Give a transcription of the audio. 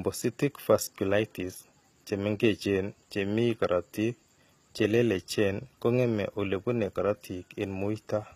lymphocytic vasculitis, che meng'echen che mi korotiik che lelechen kong'eme olebune korotiik eng' muito.